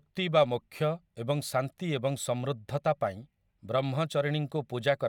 ମୁକ୍ତି ବା ମୋକ୍ଷ ଏବଂ ଶାନ୍ତି ଏବଂ ସମୃଦ୍ଧତା ପାଇଁ ବ୍ରହ୍ମଚରିଣୀଙ୍କୁ ପୂଜା